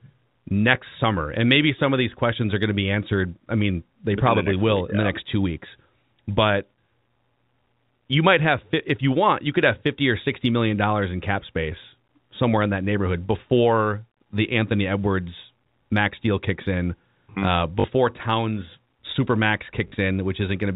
next summer, and maybe some of these questions are going to be answered. I mean, they Within probably the will week, in the next two weeks, but you might have if you want, you could have fifty or sixty million dollars in cap space somewhere in that neighborhood before the Anthony Edwards max deal kicks in, mm-hmm. uh, before Towns super max kicks in, which isn't going to